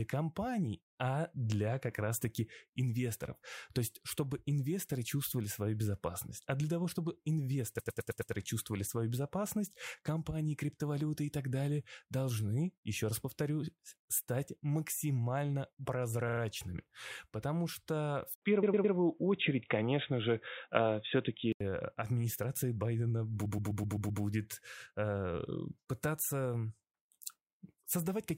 компаний, а для как раз-таки инвесторов. То есть, чтобы инвесторы чувствовали свою безопасность. А для того, чтобы инвесторы чувствовали свою безопасность, компании, криптовалюты и так далее должны, еще раз повторю, стать максимально прозрачными. Потому что в первую очередь, конечно же, э, все-таки администрация Байдена будет э, пытаться создавать